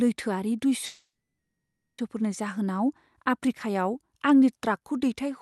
लैथोआरि दस्युफोरनि जाहोनाव आफ्रीकायाव आंनि ट्राकखौ